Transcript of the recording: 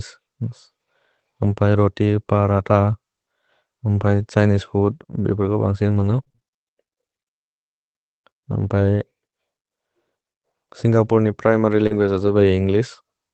रिचे, रोति, paratha, Chinese food. सिन्गपुर्ने primary language अज ब English.